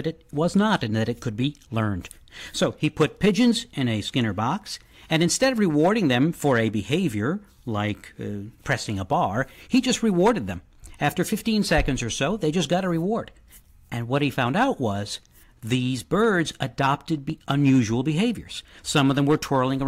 it was not and that it could be learned. So he put pigeons in a Skinner box, and instead of rewarding them for a behavior, like uh, pressing a bar, he just rewarded them after 15 seconds or so, they just got a reward. And what he found out was these birds adopted be unusual behaviors. Some of them were twirling